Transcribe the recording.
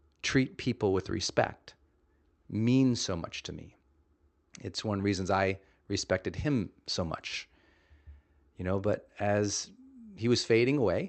treat people with respect means so much to me. It's one of the reasons I respected him so much. You know, but as he was fading away,